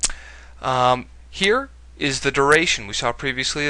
Um, here is the duration. We saw previously